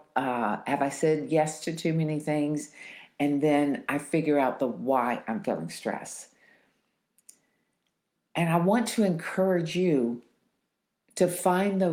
uh, have I said yes to too many things? And then I figure out the why I'm feeling stress. And I want to encourage you to find